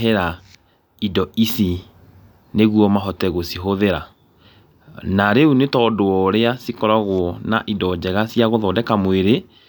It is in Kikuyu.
indo ici nĩguo mahote gũcihũthĩra. Na rĩu nĩ tondũ wa ũrĩa cikoragwo na indo njega cia gũthondeka mwĩrĩ,